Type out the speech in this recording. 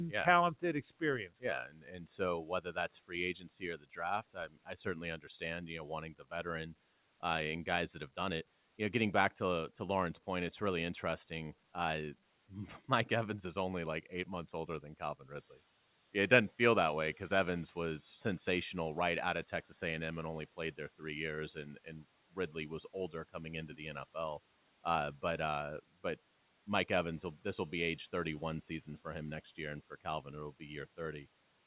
yeah. talented, experience. Yeah, and, and so whether that's free agency or the draft, I, I certainly understand you know wanting the veteran uh, and guys that have done it you know, getting back to to Lauren's point, it's really interesting. Uh, Mike Evans is only like eight months older than Calvin Ridley. Yeah, it doesn't feel that way because Evans was sensational right out of Texas A&M and only played there three years, and and Ridley was older coming into the NFL. Uh, but uh, but Mike Evans will this will be age 31 season for him next year, and for Calvin it'll be year 30.